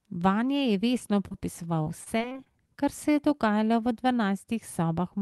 Vanje je vestno popisoval vse, kar se je dogajalo v dvanajstih sobah